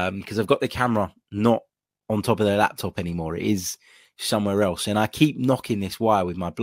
um, I've got the camera not on top of the laptop anymore. It is somewhere else. And I keep knocking this wire with my